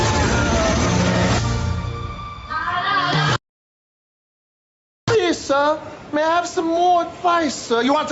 sir. May I have some more advice, sir? You want